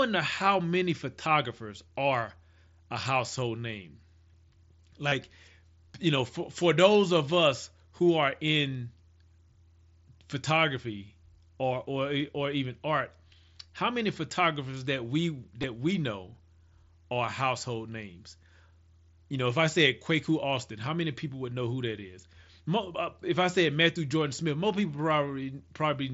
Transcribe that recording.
wonder how many photographers are a household name. Like, you know, for, for those of us who are in photography or, or or even art, how many photographers that we that we know are household names? You know, if I said Kwaku Alston, how many people would know who that is? Uh, if I said Matthew Jordan Smith, most people probably probably